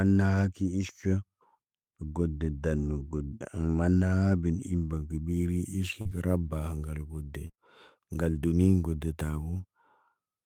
Maanna ki iʃ kə. God de dano, got haŋg maanna bin iba gi ɓiri iʃ kə raba ŋgal gude. Ŋgal domiŋgo de tabo.